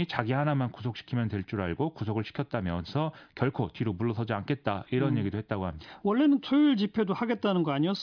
자기 하나만 구속시키면 될 줄 알고 구속을 시켰다면서 결코 뒤로 물러서지 않겠다 이런 음. 얘기도 했다고 합니다. 원래는 토요일 집회도 하겠다는 거 아니었어요?